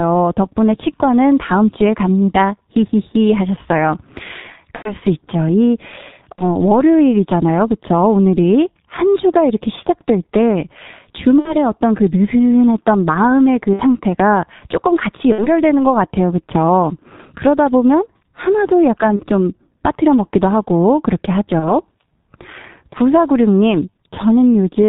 봐요. 덕분에 치과는 다음 주에 갑니다. 히히히 하셨어요. 수 있죠. 이 월요일이잖아요. 그쵸? 오늘이. 한 주가 이렇게 시작될 때 주말에 어떤 그 느슨했던 마음의 그 상태가 조금 같이 연결되는 것 같아요. 그쵸? 그러다 보면 하나둘 약간 좀 빠뜨려 먹기도 하고 그렇게 하죠. 9496님, 저는 요즘